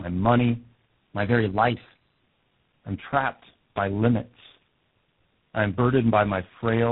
my money, my very life. I'm trapped by limits. I am burdened by my frail,